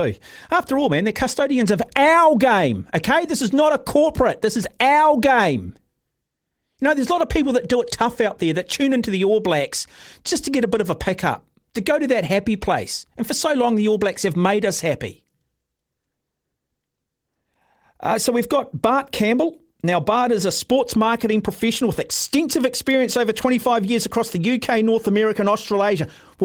too. After all, man, they're custodians of our game. Okay, this is not a corporate. This is our game. You know, there's a lot of people that do it tough out there that tune into the All Blacks just to get a bit of a pickup, to go to that happy place. And for so long, the All Blacks have made us happy. Uh, so we've got Bart Campbell. Now, Bart is a sports marketing professional with extensive experience over 25 years across the UK, North America, and Australasia. Well,